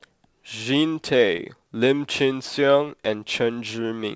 Jean Tay Lim Chin Siong and Chen Zhiming